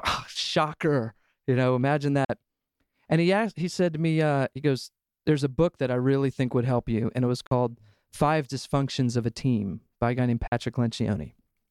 oh, shocker, you know, imagine that. And he asked, he said to me, uh, he goes, "There's a book that I really think would help you, and it was called Five Dysfunctions of a Team by a guy named Patrick Lencioni."